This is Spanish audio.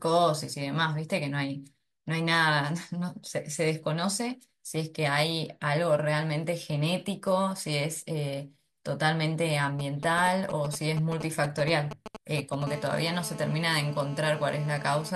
psicosis y demás, ¿viste? Que no hay, no hay nada, no- se, se desconoce si es que hay algo realmente genético, si es eh, totalmente ambiental o si es multifactorial eh, como que todavía no se termina de encontrar cuál es la causa